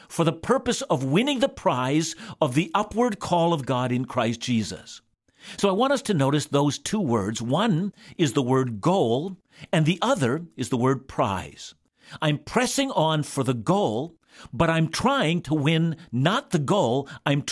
for the purpose of winning the prize of the upward call of God in Christ Jesus. So I want us to notice those two words. One is the word goal, and the other is the word prize. I'm pressing on for the goal, but I'm trying to win not the goal, I'm